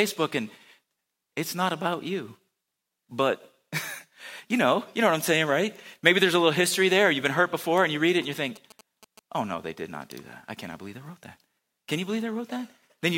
Facebook and it's not about you, but you know, you know what I'm saying, right? Maybe there's a little history there. You've been hurt before and you read it and you think, oh no, they did not do that. I cannot believe they wrote that. Can you believe they wrote that? Then you,